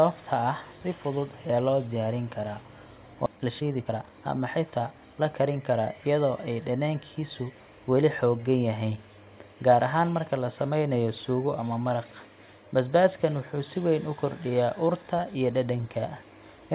sababtoo ah si fudud ayaa loo diyaarin karaa – la shiidi karaa, ama xitaa la kariin karaa iyadoo ay dhadhankiisu weli xooggan yahay. Gaar ahaan marka la sameynayo suugo ama maraq, basbaaskan wuxuu si weyn u kordhiyaa urta iyo dhadhanka.